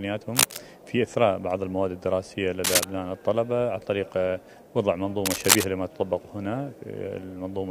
وامكانياتهم في اثراء بعض المواد الدراسيه لدى ابناء الطلبه عن طريق آه، وضع منظومه شبيهه لما تطبق هنا آه، منظومه